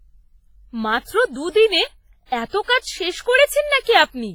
মাত্র দু'দিনে এত কাজ শেষ করেছেন নাকি আপনি!